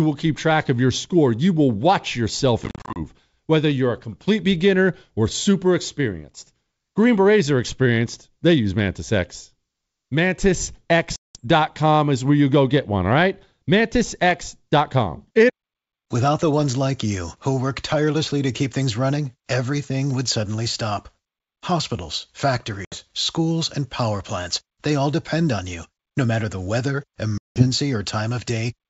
will keep track of your score. You will watch yourself improve whether you're a complete beginner or super experienced. Green Berets are experienced. They use Mantis X. MantisX.com is where you go get one, all right? MantisX.com. It- Without the ones like you, who work tirelessly to keep things running, everything would suddenly stop. Hospitals, factories, schools, and power plants, they all depend on you. No matter the weather, emergency, or time of day,